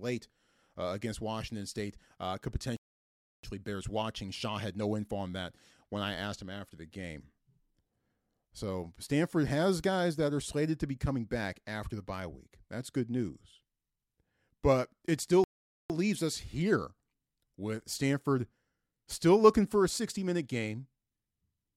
late uh, against Washington State uh, could potentially bears watching. Shaw had no info on that when I asked him after the game. So Stanford has guys that are slated to be coming back after the bye week. That's good news. But it still leaves us here with Stanford still looking for a 60 minute game,